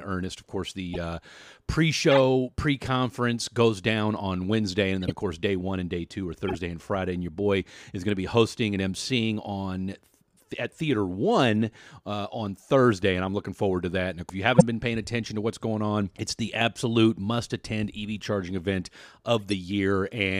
earnest. Of course, the uh, pre show, pre conference goes down on Wednesday. And then, of course, day one and day two are Thursday and Friday. And your boy is going to be hosting and emceeing on at Theater One uh, on Thursday, and I'm looking forward to that. And if you haven't been paying attention to what's going on, it's the absolute must attend EV charging event of the year. And